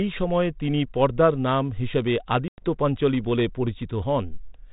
এই সময়ে তিনি পর্দার নাম হিসেবে আদিত্য পাঞ্চোলি বলে পরিচিত হন।